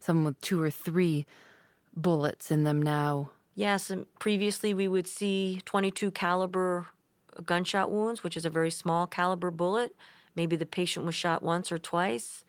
someone with two or three bullets in them now. Yes, and previously we would see 22 caliber gunshot wounds, which is a very small caliber bullet. Maybe the patient was shot once or twice,